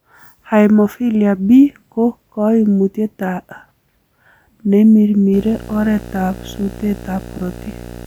Hemophilia B ko koimutietab neimirmire oretab susetab korotik.